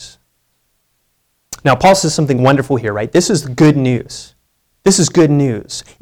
Now, Paul says something wonderful here, right? This is good news. This is good news.